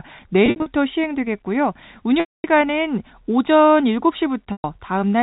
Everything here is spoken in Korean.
내일부터 시행되겠고요. 운영 기간은 오전 7시부터 다음날